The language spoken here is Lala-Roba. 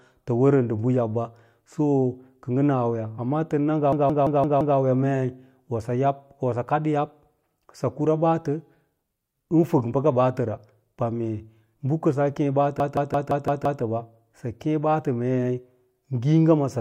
tɚ wɚrɚn ndɚ bɚ yabba, so kɚ ngɚ na auya amma tɚn na ngɚ auya maa mei wosɚ yab, wosɚ kaɗyaɓ sɚ kura ɓaatɚ on fɚk bɚka ɓaatɚra pam mee bɚ ka kêê baatɚ ɓa, sɚ kii ɓaatɚ mee ngiiga ma